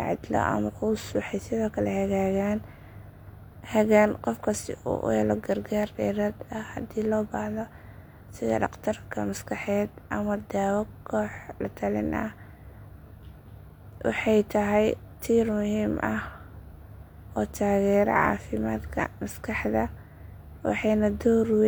cidla ama kuusoxi sidokale hagaan qofka sidhuu uxela gargaar deraad ax hadii lobaxda sidha daqtar maskaxaad ama dawa koox latalin ax. Wexey taxy tiir muxiim ax oo tagera cafimadka maskaxda waxeyna door